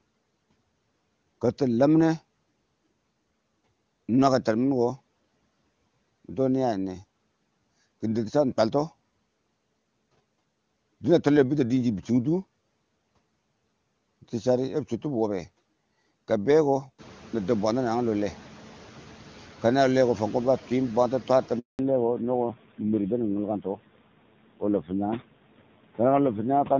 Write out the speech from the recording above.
kə tar lammɪna nɪ nwa kəm yɛ tɛɛnbon kɔ mɪ tɔ nɪya yan nɛ mɪ dɛttʊ cham bɪ twan lɔ dɪba twandɛ a dɪshʊ bɪ bɪ shʊbʊtɔ bɪ dɛttʊ shari ya bɪ wɔbbɛ kə bɛ ba dɛb bwatɛ ya ba nɔ wɛ a lɔlɛ kənɪ ya lɔ lɛ lɔ fang kɪɪnmba ba dɛb bwatɛ ba twɪɪni fantɛ tɪm lɛ nɔ kɔ nɪ mar, bɛ ngalkən tɔ wɪɪnls fʊnshɛ ngɛ kə wɪɪn lɔ fʊnshɛngɛ bɪns kɔ shɪ bɪ dadɛ